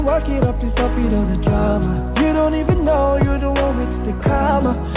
work it up. Please stop it all the drama. You don't even know you're the one with the karma.